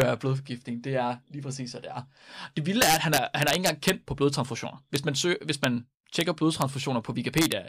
af blodforgiftning, det er lige præcis, hvad det er. Det vilde er, at han er, han er ikke engang kendt på blodtransfusioner. Hvis man, søger, hvis man tjekker blodtransfusioner på Wikipedia,